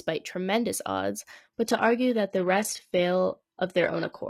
despite tremendous odds, but to argue that the rest fail of their own accord.